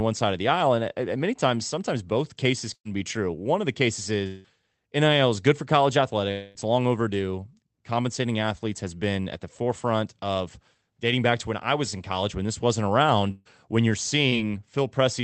one side of the aisle. And, uh, and many times, sometimes both cases can be true. One of the cases is NIL is good for college athletics, it's long overdue. Compensating athletes has been at the forefront of dating back to when I was in college, when this wasn't around, when you're seeing Phil Pressey's